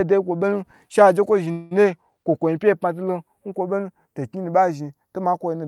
oyedo kwo bo mu she a je kwo zhi naye kwo kwo yin pye yi pma tulo inkwo bonu, kni yi nu ba zhna to ma ko nu